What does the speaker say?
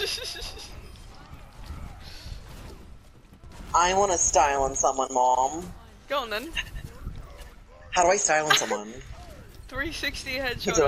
I want to style on someone, Mom. Go on then. How do I style on someone? 360 headshot. You doing